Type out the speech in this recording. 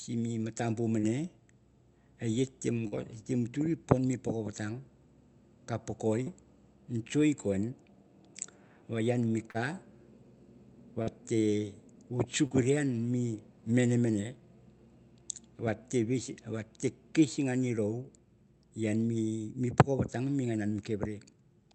sim mi matabubu mane e ye matur ipon mi poko vatang encho i ken yang mi ka vat te at chuck rei yang ni mane man e vat ta kis ang i ro yang mi oko vatang ming